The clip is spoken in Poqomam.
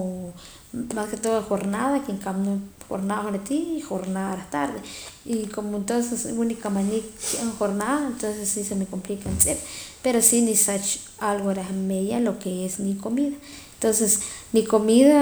jornada jonre tii y jornada reh tarde y como entonces ni kamaniik ki'am jornada entonces si se me complica juntz'ip pero si ni sach algo reh meeya en lo ke es ni comida tonces ni comida